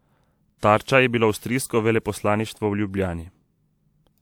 Tarča je bilo avstrijsko veleposlaništvo v Ljubljani.